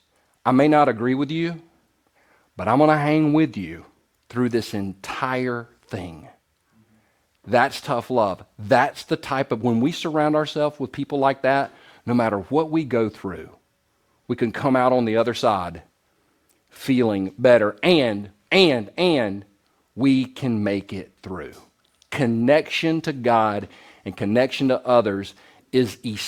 I may not agree with you, but I'm going to hang with you through this entire thing. That's tough love. That's the type of, when we surround ourselves with people like that, no matter what we go through, we can come out on the other side feeling better and, and, and we can make it through. Connection to God and connection to others is